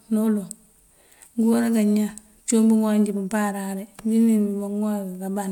ná uloŋ, ngёwoorá kañan cύun bёŋooy injí bё báaráari ngi mengi maŋooy ngul ka